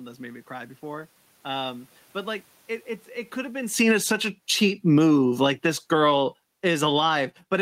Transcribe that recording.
that's made me cry before. Um, but like, it it's it could have been seen as such a cheap move, like this girl is alive, but it